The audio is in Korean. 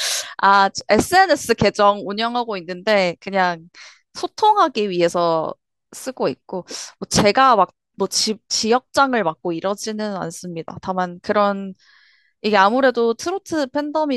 아, 저 SNS 계정 운영하고 있는데 그냥 소통하기 위해서 쓰고 있고 뭐 제가 막 뭐 지, 지역장을 맡고 이러지는 않습니다. 다만 그런 이게 아무래도 트로트 팬덤이다